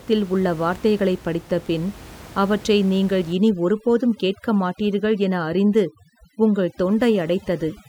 உள்ள வார்த்தைகளைப் படித்தபின், அவற்றை நீங்கள் இனி ஒருபோதும் கேட்க மாட்டீர்கள் என அறிந்து உங்கள் தொண்டை அடைத்தது